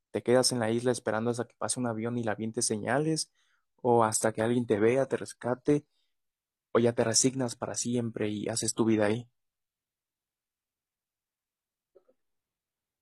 ¿Te quedas en la isla esperando hasta que pase un avión y la aviente señales? ¿O hasta que alguien te vea, te rescate? ¿O ya te resignas para siempre y haces tu vida ahí?